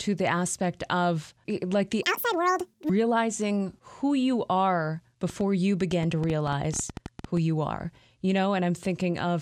to the aspect of eh, like the outside world realizing who you are before you begin to realize who you are. You know, and I'm thinking of